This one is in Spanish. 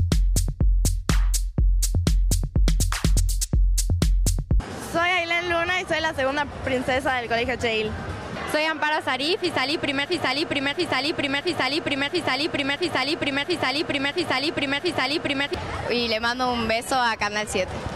soy la segunda princesa del Colegio Cheil. Soy Amparo Sarif y salí primera y le mando un beso a Canal 7.